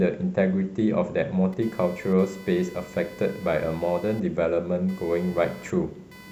the integrity of that multicultural space affected by a modern development going right through